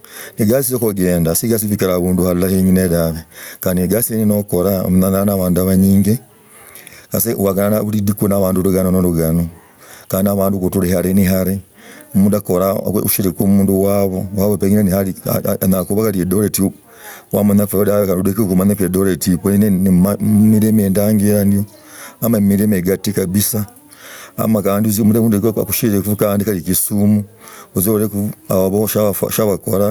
Eyasi yo khugendo si egasi yukhulkala abundu halala dabe kandi eyasi ino nokaraa ong’ang’ana na abandu abanyingi, sasa uakanga bulidiku na abandu lugano ne lugano, khandi na abandu kutura yale ne yale omundu akoraa okushiliku omundu wabwe wabuse anyala kuiba kandi eldoret ila wamanyiku dabe kenyeka kumanyika eldoret ila pengine ni mmilima indangu ila ndiyo nomba mmilima gati kabisa. Ama kandi mundu agushiliku kandi gut kisumu oshie ololeku obabusha shia bakolaa,